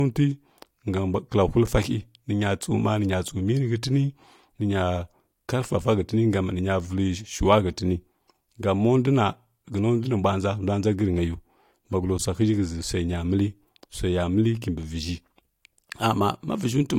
nta ga bwa kəla huɗə hə nənya tsu ma nənya tsu mini hətini nənya karfasu hətini gam nənya vil shua hətini gan manduna hənandunibalu ʒha ndua ʒa gərinyiu bwagula suahiʒhəʒhə həʒə sua nya mələ sua ya mə lə kibə vəʒə hə məa ma vəʒhə ntu